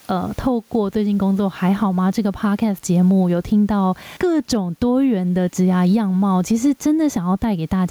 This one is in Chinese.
呃，透过最近工作还好吗这个 podcast 节目，有听到各种多元的职涯样貌。其实真的想要带给大